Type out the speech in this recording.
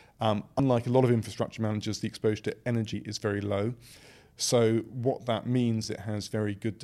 Um, unlike a lot of infrastructure managers, the exposure to energy is very low. So, what that means is it has very good